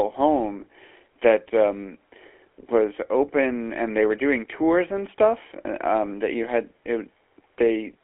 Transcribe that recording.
home that um, was open and they were doing tours and stuff uh, um, that you had it they